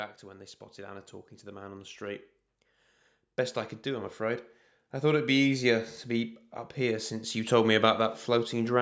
back to when they spotted Anna talking to the man on the street. Best I could do, I'm afraid. I thought it'd be easier to be up here since you told me about that floating drow